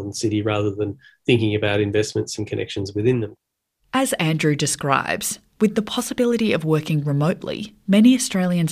city rather than thinking about investments and connections within them. As Andrew describes, with the possibility of working remotely, many Australians